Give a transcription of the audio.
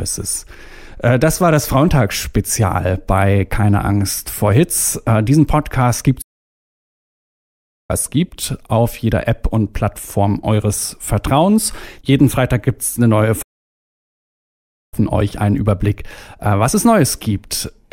voices. Äh, das war das Frauentagsspezial bei Keine Angst vor Hits. Äh, diesen Podcast gibt's Podcasts gibt, auf jeder App und Plattform eures Vertrauens. Jeden Freitag gibt's eine neue euch einen Überblick, äh, was es Neues gibt